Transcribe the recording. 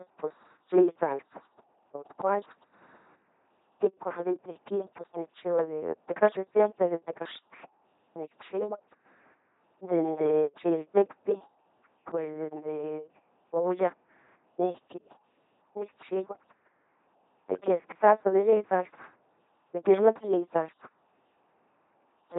salsas ocuaya ticua de tecashitl siempre nichihua de chiltelpi de oyá niqui ninchigua de salsas yei niquishmati